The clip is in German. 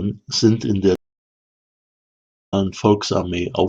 sind in der Volksarmee